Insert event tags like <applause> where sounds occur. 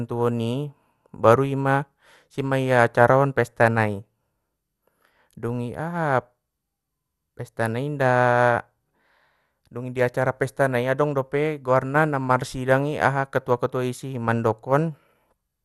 ditentuoni baru ima, sima ia acaraon pesta nai, dungi aha? Pesta nai inda <hesitation> dung diacara ni pesta nai adong dope guarna namarsidangi aha ketua ketua isi mandokon,